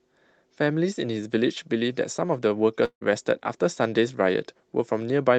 families in his village believe that some of the workers arrested after Sunday's riot were from nearby